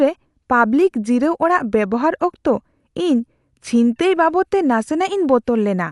ᱨᱮ ᱯᱟᱵᱽᱞᱤᱠ ᱡᱤᱨᱟᱹᱣ ᱚᱲᱟᱜ ᱵᱮᱣᱦᱟᱨ ᱚᱠᱛᱚ ᱤᱧ ᱪᱷᱤᱱᱛᱟᱹᱭ ᱵᱟᱵᱚᱫᱛᱮ ᱱᱟᱥᱮᱱᱟᱜᱼᱤᱧ ᱵᱚᱛᱚᱨ ᱞᱮᱱᱟ ᱾